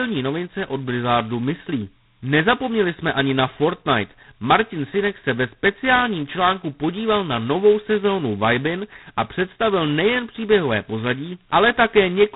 novince od Blizzardu myslí. Nezapomněli jsme ani na Fortnite. Martin Sinek se ve speciálním článku podíval na novou sezónu Vibin a představil nejen příběhové pozadí, ale také několik